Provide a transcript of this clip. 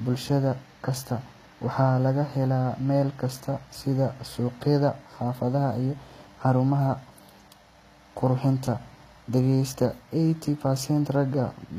bulsho kasta, waxaana laga helaa meel kasta sida suuqyada, xaafadaha, iyo xarumaha qurxinta. Qiyaastii eighty percent ragga